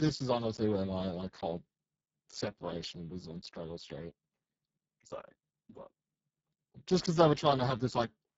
this is honestly where my, like, whole separation was on Struggle Street. So, but. Just because they were trying to have this, like,